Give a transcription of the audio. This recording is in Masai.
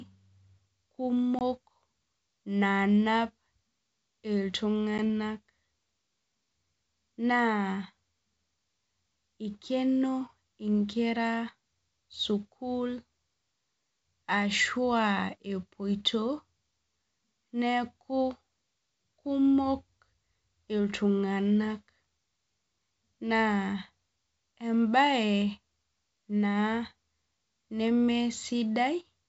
kumok nanap ltunganak na ikeno nkera sukul ashu aa epoito neaku kumok ltunganak na embae na neesidai